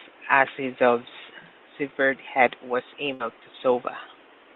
Azizov's severed head was emailed to Sova.